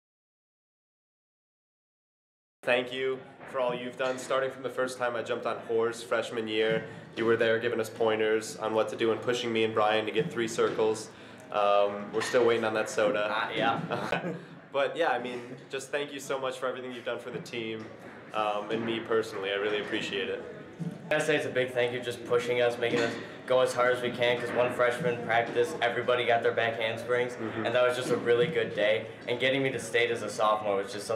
Thank you for all you've done, starting from the first time I jumped on Horse freshman year. You were there giving us pointers on what to do and pushing me and Brian to get three circles. Um, we're still waiting on that soda. Uh, yeah. but yeah, I mean, just thank you so much for everything you've done for the team um, and me personally. I really appreciate it. gotta say it's a big thank you just pushing us, making us go as hard as we can because one freshman practice, everybody got their back handsprings, mm -hmm. and that was just a really good day. And getting me to state as a sophomore was just